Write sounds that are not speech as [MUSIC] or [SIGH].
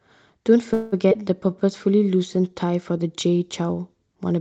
[NOISE] don't forget the purposefully loosened tie for the Jay Chou